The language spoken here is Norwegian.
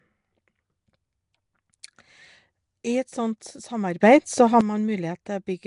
I et sånt samarbeid så har man mulighet til å bygge